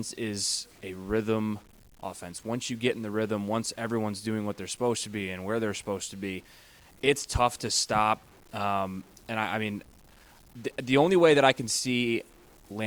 is a rhythm offense. Once you get in the rhythm, once everyone's doing what they're supposed to be and where they're supposed to be, it's tough to stop. Um, and I, I mean, the, the only way that I can see